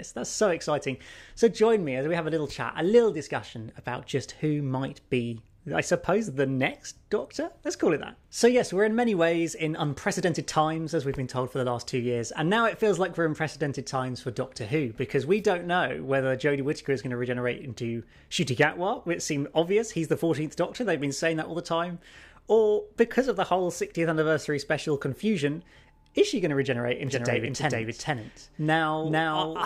That's so exciting. So join me as we have a little chat, a little discussion about just who might be I suppose the next Doctor? Let's call it that. So, yes, we're in many ways in unprecedented times, as we've been told for the last two years, and now it feels like we're in unprecedented times for Doctor Who, because we don't know whether Jodie Whittaker is going to regenerate into Ncuti Gatwa, which seemed obvious. He's the 14th Doctor, they've been saying that all the time. Or because of the whole 60th anniversary special confusion, is she going to regenerate into David Tennant? Now, I,